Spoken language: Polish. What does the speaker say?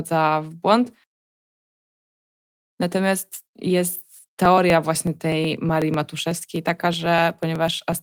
wprowadzała w błąd. Natomiast jest teoria właśnie tej Marii Matuszewskiej taka, że ponieważ